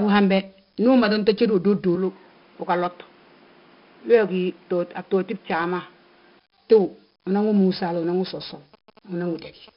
ndu umada unto jódi ududuulu uga lot. Wee wi ga a btooti bjaa ma, tíw unanwi múusal, unan wi sosol, unan wi dagi.